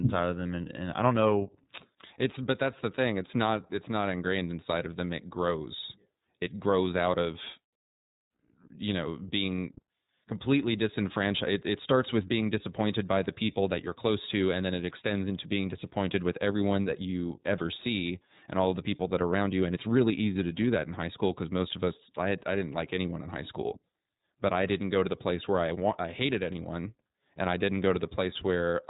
inside of them, and, and I don't know. It's but that's the thing. It's not. It's not ingrained inside of them. It grows. It grows out of you know, being completely disenfranchised. It, starts with being disappointed by the people that you're close to, and then it extends into being disappointed with everyone that you ever see and all the people that are around you. And it's really easy to do that in high school because most of us, I, had, I didn't like anyone in high school, but I didn't go to the place where I want, I hated anyone, and I didn't go to the place where